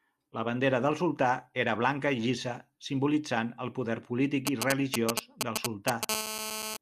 La bandera del sultà era blanca llisa simbolitzant el poder polític i religiós del sultà.